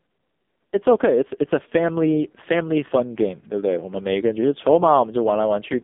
It's okay, it's it's a family family fun game，对不对？我们每一个人就是筹码，我们就玩来玩去，